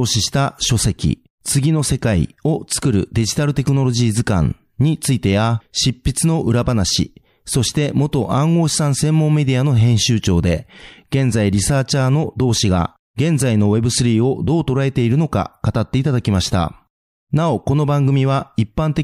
司した書籍、次の世界を作るデジタルテクノロジー図鑑についてや、執筆の裏話、そして元暗号資産専門メディアの編集長で、現在リサーチャーの同志が現在の Web3 をどう捉えているのか語っていただきました。なお、この番組は一般的